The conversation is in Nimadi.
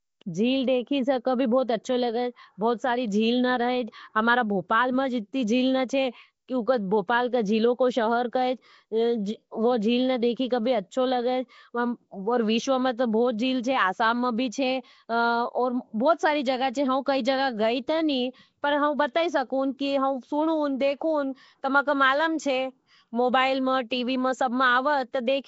झील देखी से कभी बहुत अच्छो लगेस। बहुत सारी झील न रहेज। हमारा भोपाल में जित्ती जील न चेज। क्योंकि भोपाल का जीलों को शहर कहेज। वो जील न देखी कभी अच्छो लगेश। विश्वा में तो बहुत जील चेज। हमारा बहुत सारी जील न रहेज। हमारा बहुत सारी